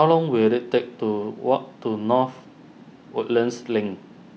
long will it take to walk to North Woodlands Link